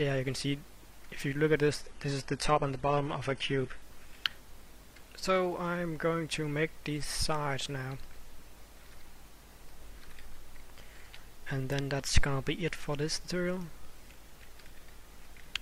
Yeah, you can see, if you look at this, this is the top and the bottom of a cube. So I'm going to make these sides now. and then that's gonna be it for this tutorial